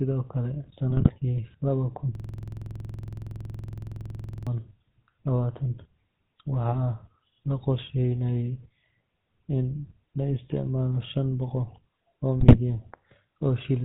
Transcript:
Sidoo kale, sanadkii laba kun labaatanka, waxaa la qorsheeyay in la isticmaalo shan boqol oo milyan oo shilin